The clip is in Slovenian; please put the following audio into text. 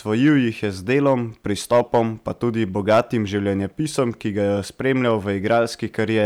Osvojil jih je z delom, pristopom, pa tudi bogatim življenjepisom, ki ga je spremljal v igralski karieri.